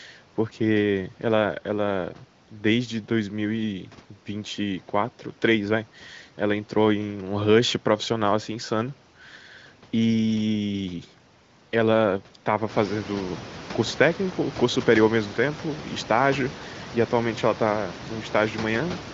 porque ela ela desde 2024, 3, vai, ela entrou em um rush profissional assim insano e ela estava fazendo curso técnico, curso superior ao mesmo tempo, estágio, e atualmente ela tá num estágio de manhã,